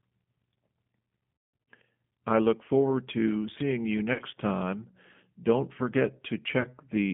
I look forward to seeing you next time. Don't forget to check the